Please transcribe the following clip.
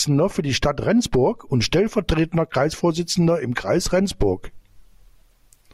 für die Stadt Rendsburg und stellvertretender Kreisvorsitzender im Kreis Rendsburg.